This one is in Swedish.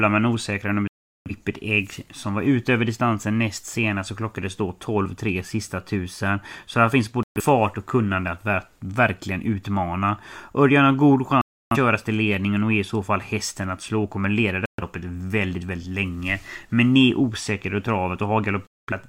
men osäkra nummer Whipped Egg som var ute över distansen näst senast och klockades då 12-3 sista tusen. Så här finns både fart och kunnande att ver verkligen utmana. Örjan har god chans köras till ledningen och är i så fall hästen att slå kommer leda detta loppet väldigt, väldigt länge. Men är osäker i travet och har galopperat